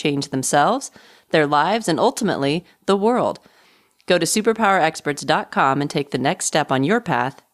change themselves, their lives, and ultimately the world. Go to superpowerexperts.com and take the next step on your path